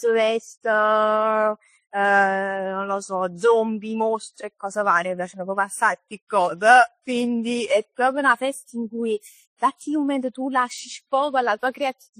s' vest non lo so, zombie, mostri e cose varie. M' piaceno proprio assaje sti cos, quindi è proprio una festa in cui, dint 'a chillu mument tu dai proprio sfogo alla tua creatività,